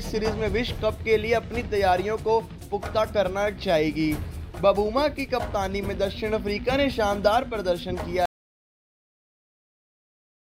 series में विश्व cup के लिए अपनी तैयारियों को पुख्ता करना चाहेगी बबूमा की कप्तानी में दक्षिण अफ्रीका ने शानदार प्रदर्शन किया